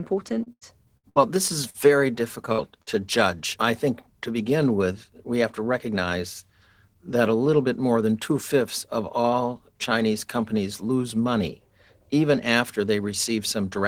important well this is very difficult to judge i think to begin with we have to recognize that a little bit more than two fifths of all Chinese companies lose money even after they receive some direct